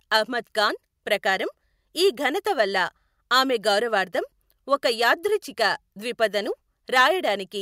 అహ్మద్ ఖాన్ ప్రకారం, ఈ ఘనత వల్ల ఆమె గౌరవార్థం ఒక యాదృచ్ఛిక ద్విపదను రాయడానికి